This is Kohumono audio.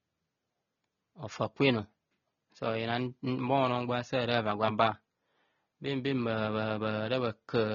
hota kwen o, bha onum gwa saa ra vaa gwa ba, bhan, bhan, ara bha